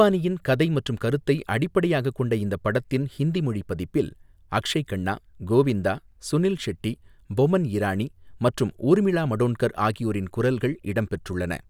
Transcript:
அத்வானியின் கதை மற்றும் கருத்தை அடிப்படையாகக் கொண்ட இந்த படத்தின் ஹிந்தி மொழி பதிப்பில் அக்ஷய் கன்னா, கோவிந்தா, சுனில் ஷெட்டி, போமன் இரானி மற்றும் ஊர்மிளா மடோண்ட்கர் ஆகியோரின் குரல்கள் இடம்பெற்றுள்ளன.